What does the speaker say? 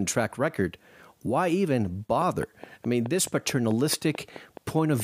track record, why even bother? I mean, this paternalistic point of